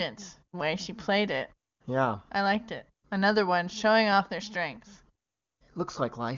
urgent way she played it. Yeah. I liked it. Another one showing off their strengths. It looks like life.